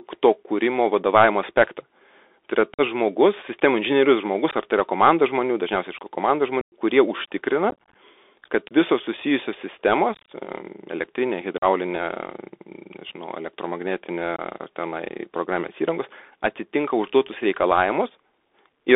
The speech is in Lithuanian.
kūrimo vadovavimo aspektą. Tai yra tas žmogus, sistemų inžinierius žmogus, ar tai yra komanda žmonių, dažniausiai iš ko komanda žmonių, kurie užtikrina, uh, kad visos susijusios sistemos - elektrinė, hidraulinė, nežinau, elektromagnetinė ar tenai programinės įrangos - atitinka užduotus reikalavimus ir